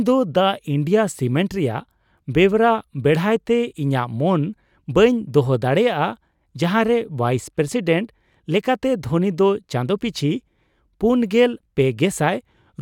ᱫᱚ ᱫᱟ India cement ᱨᱮᱭᱟᱜ ᱵᱮᱣᱨᱟ ᱵᱮᱲᱦᱟᱭᱛᱮ ᱤᱧᱟᱹᱜ ᱢᱚᱱ ᱵᱟᱹᱧ ᱫᱚᱦᱚ ᱫᱟᱲᱮᱭᱟᱜᱼᱟ ᱡᱟᱦᱟᱸᱨᱮ ᱵᱷᱟᱭᱤᱥᱼᱯᱨᱮᱥᱤᱰᱮᱱᱴ ᱞᱮᱠᱟᱛᱮ ᱫᱷᱳᱱᱤ ᱫᱚ ᱪᱟᱸᱫᱚ ᱯᱤᱪᱷᱤ ᱔᱓,᱐᱐᱐